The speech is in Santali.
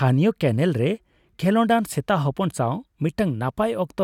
ᱛᱷᱟᱹᱱᱤᱭᱚ ᱠᱮᱱᱮᱞ ᱨᱮ ᱠᱷᱮᱞᱳᱰᱟᱱ ᱥᱮᱛᱟ ᱦᱚᱯᱚᱱ ᱥᱟᱶ ᱢᱤᱫᱴᱟᱝ ᱱᱟᱯᱟᱭ ᱚᱠᱛᱚ